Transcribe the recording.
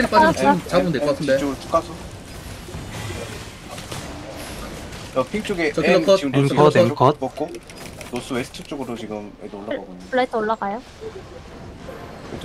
빠지면 지- 잡으면 될 것 같은데. 쭉 가서. 저핑 어, 쪽에 저 M 컷. 지금 노스 컷, 컷. 먹고 노스 웨스트 쪽으로 지금 애들 올라가고 있는. 블라이트 올라가요?